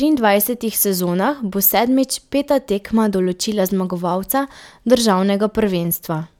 triindvajsetih sezonah bo sedmič peta tekma določila zmagovalca državnega prvenstva.